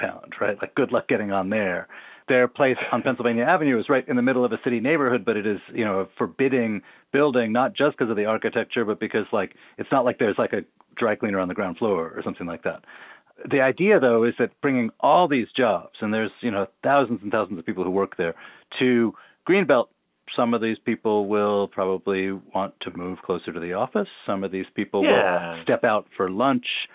right? Like good luck getting on there their place on Pennsylvania Avenue is right in the middle of a city neighborhood, but it is, you know, a forbidding building, not just because of the architecture, but because like it's not like there's like a dry cleaner on the ground floor or something like that. The idea, though, is that bringing all these jobs, and there's, you know, thousands and thousands of people who work there, to Greenbelt some of these people will probably want to move closer to the office. Some of these people yeah. will step out for lunch,